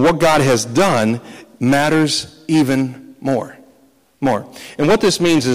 what God has done matters even more. More. And what this means is